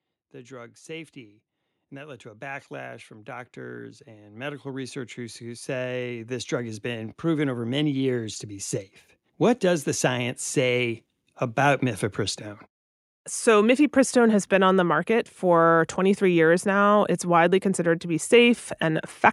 the drug's safety. And that led to a backlash from doctors and medical researchers who say this drug has been proven over many years to be safe. What does the science say about mifepristone? So, mifepristone has been on the market for 23 years now. It's widely considered to be safe and